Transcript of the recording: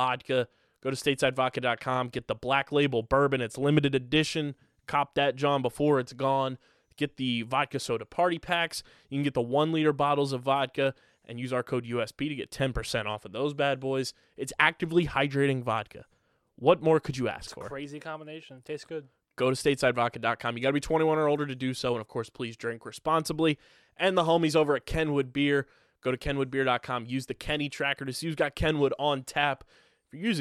Vodka. Go to statesidevodka.com, get the black label bourbon. It's limited edition. Cop that, John, before it's gone. Get the vodka soda party packs. You can get the one liter bottles of vodka and use our code USB to get 10% off of those bad boys. It's actively hydrating vodka. What more could you ask for? Crazy combination. Tastes good go to statesidevodka.com. You got to be 21 or older to do so. And of course, please drink responsibly. And the homies over at Kenwood Beer, go to kenwoodbeer.com. Use the Kenny tracker to see who's got Kenwood on tap. If you're using